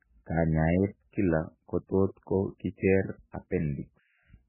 Kanyaet kila kotot ko kicher appendix